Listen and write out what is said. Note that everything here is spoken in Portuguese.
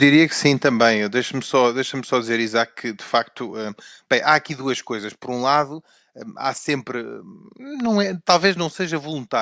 diria que sim também. Deixa-me só, deixa só dizer, Isaac, que de facto eh, bem, há aqui duas coisas. Por um lado, hum, há sempre, hum, não é, talvez não seja voluntário,